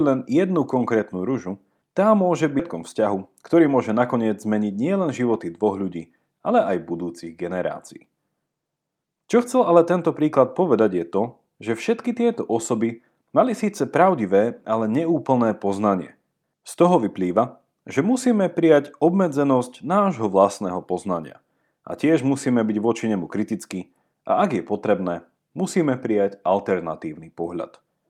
len jednu konkrétnu ružu, tá môže byť začiatkom vzťahu, ktorý môže nakoniec zmeniť nielen životy dvoch ľudí, ale aj budúcich generácií. Čo chcel ale tento príklad povedať je to, že všetky tieto osoby Mali síce pravdivé, ale neúplné poznanie. Z toho vyplýva, že musíme prijať obmedzenosť nášho vlastného poznania. A tiež musíme byť voči nemu kritickí a ak je potrebné, musíme prijať alternatívny pohľad.